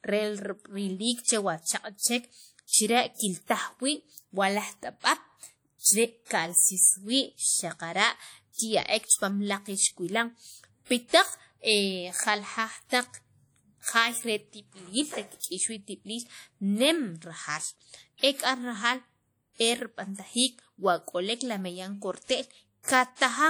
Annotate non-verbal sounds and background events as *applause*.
che riliik wa chaq' chek chire' kiltaj wii' wa laj t'ab'ab' chire' kalsis wii' xaqara' kiya'ek chipaam jun laj ixkuwilan pi taq *hesitation* jaljaq jaay jaay re tib'iliil che kik'iyix wii' tib'iliil nem rajalal ek'an rajaal e rib'antajiik wa k'olek la meyan korte'l